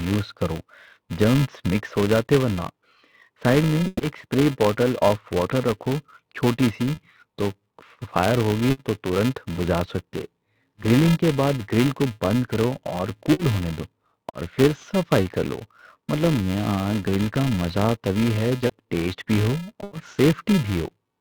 یوز کرو، جرمز مکس ہو جاتے ورنہ۔ سائیڈ میں ایک سپرے بوٹل آف واٹر رکھو، چھوٹی سی، تو فائر ہوگی تو تورنت بجھا سکتے۔ گرلنگ کے بعد گرل کو بند کرو اور کول ہونے دو، اور پھر صفائی کر لو۔ مطلب یہاں گرل کا مزہ تب ہی ہے جب ٹیسٹ بھی ہو اور سیفٹی بھی ہو۔